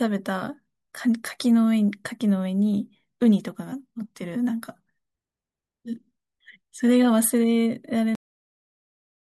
べたか柿の上に、柿の上にウニとかが乗ってる、なんか、それが忘れられ